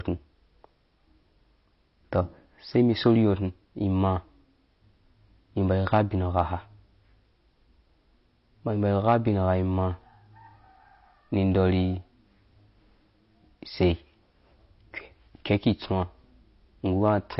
tɔ sei mi sorhi iyor mi imaa ni imba isha ubingha mba bai gha ubingha imaa ni dɔri sei kɛki itsuwa nggu nga utsem